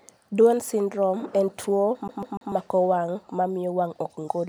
Duan syndrome en tuo mamako wang' mamiyo wang' ok